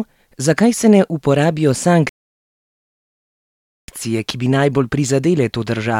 zakaj se ne uporabijo sankcije, ki bi najbolj prizadele to državo?